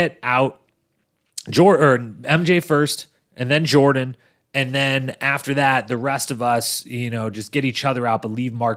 get out George or MJ first, and then Jordan. And then after that, the rest of us, you know, just get each other out, but leave Mark